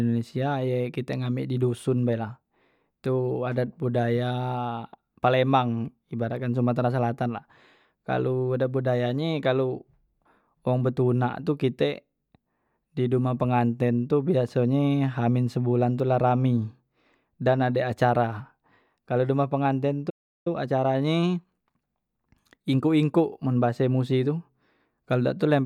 indonesia ye kite ngambek di doson be la tu adat budaya palembang ibarat kan sumatra selatan lah kalu adat budaya nye kalu wong betunak tu kite di dumah penganten tu biasonye h min sebulan tu la rami dan ade acara, kalu dumah penganten acara nye ingkuk ingkuk men bahase musi tu kalu dak tu lempar